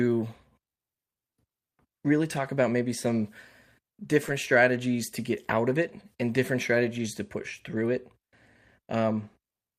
really talk about maybe some different strategies to get out of it and different strategies to push through it. Um,